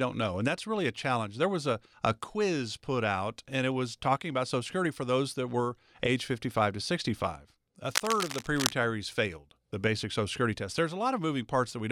don't know. And that's really a challenge. There was a, a quiz put out, and it was talking about Social Security for those that were age 55 to 65. A third of the pre retirees failed the basic Social Security test. There's a lot of moving parts that we